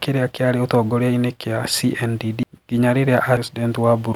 kiria kiari utongoriaini kia CNDD-FDD, nginya riria president wa